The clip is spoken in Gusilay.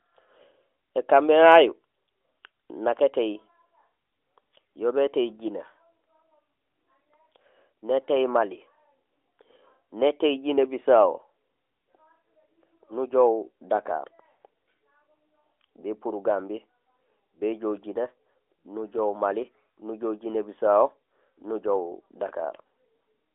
Ēkanbiyon yayu nak étééy, yo bétééy Guinée, nétééy Mali, nétééy Guinée Bissau, nujoow Dakar. Bépurul Gambie nujoow Guinée, nujoow Mali, nujoow Guinée Bissau, nujoow Dakar